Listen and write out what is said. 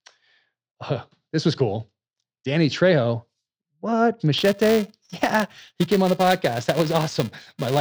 Uh, this was cool. Danny Trejo, what machete? Yeah, he came on the podcast. That was awesome. My